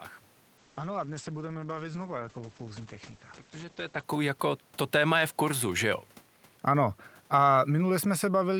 Ano a dnes se budeme bavit znovu jako o closing technikách. Protože to je takový jako, to téma je v kurzu, že jo? Ano a minule jsme se bavili